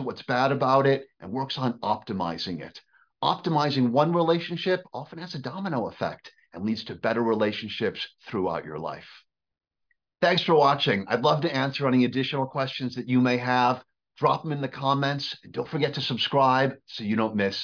at what's bad about it, and works on optimizing it. Optimizing one relationship often has a domino effect and leads to better relationships throughout your life. Thanks for watching. I'd love to answer any additional questions that you may have. Drop them in the comments. And don't forget to subscribe so you don't miss